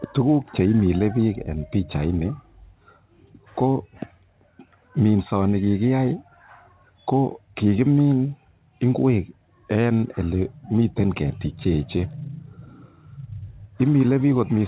Tuguk che imile biik en pichaini ko minsoni kigiyai kokigimin ingwek en ele miten ketik che eechen. Imile biik kot